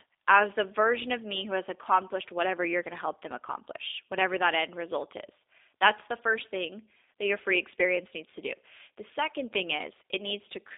as the version of me who has accomplished whatever you're going to help them accomplish, whatever that end result is. That's the first thing that your free experience needs to do. The second thing is it needs to